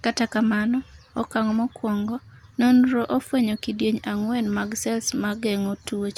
kata kamano, okang' mokwongo ,nonro ofwenyo kidieny ang'wen mag sels ma geng'o tuoche